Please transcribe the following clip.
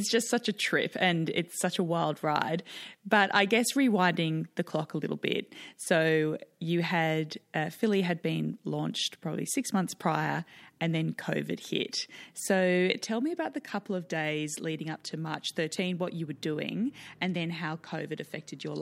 is just such a trip and it's such a wild ride. But I guess rewinding the clock a little bit. So you had, uh, Philly had been launched probably six months prior and then COVID hit. So tell me about the couple of days leading up to March 13, what you were doing, and then how COVID affected your